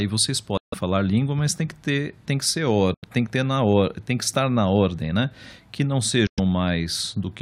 vocês podem falar língua, mas tem que ter, tem que ser or, tem que ter na or, tem que estar na ordem, né? Que não sejam mais do que